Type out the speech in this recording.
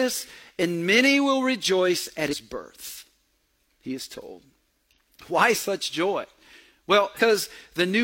and many will rejoice at birth, he is told. Why such joy? Well, because the new